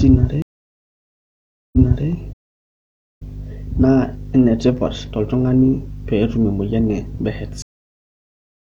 are na enetipat toltungani petum emoyian e Behet's